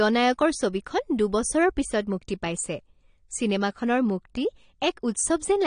নায়কৰ ছবিখন দুবছৰৰ পিছত মুক্তি পাইছে, চিনেমাখনৰ মুক্তি এক উৎসৱ যেন